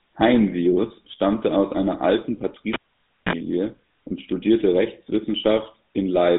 Heinsius stammte aus einer alten Patrizierfamilie und studierte Rechtswissenschaft in Leiden.